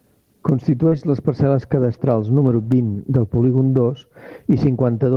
Constitueix les parcel·les cadastrals número vint del polígon dos i cinquanta-dos